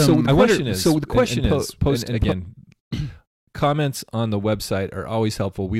some. I wonder. So the question is, and and po- post again. comments on the website are always helpful. We'd